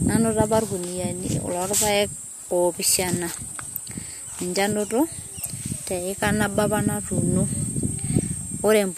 nanoo apa ilkuniani lopaek opishana ninche anoto teika apa natuno, ore